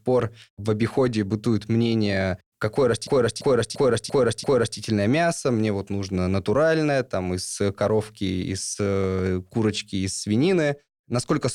пор в обиходе бытует мнение, какое растительное мясо, мне вот нужно натуральное, там, из коровки, из э, курочки, из свинины. Насколько